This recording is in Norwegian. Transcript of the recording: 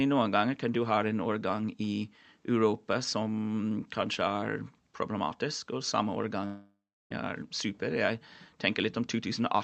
noen ganger kan du ha en årgang i Europa som kanskje er problematisk, og samme årgang er super. Jeg tenker litt om 2018,